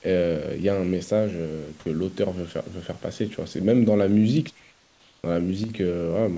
euh, il y a un message euh, que l'auteur veut faire, veut faire passer, tu vois? C'est même dans la musique. Dans la musique, euh, voilà, moi,